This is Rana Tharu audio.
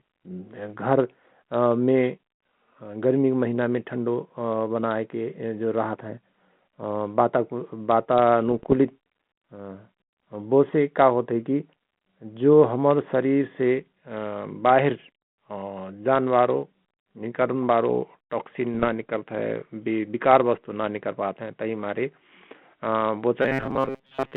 घरमे गर्मी महिनामे ठण्डो बनाएके जो रहत हय बाता अ बाताअनुकुलित बोसे का होथय कि जो हमर शरीरसे बाहिर जान बारो निकरन बारो टक्सीन न निकरत हय वे विकार बस्तु ना निकर पात हय तहि मारे बो चाहिँ हमर स्वास्थ्यके